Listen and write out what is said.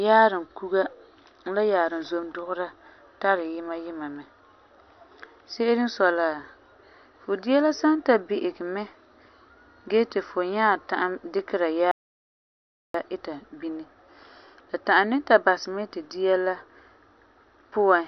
yaarum kuga la yaarum zom dugera tari yima yima mɛ. Se'ere n sɔi la, fu dia la san ta bi'igɛ mɛ gee ti fu nyaa ta'am dikera yaarum la ita bini, la ta'am ni ta basɛ mɛ ti dia la puan la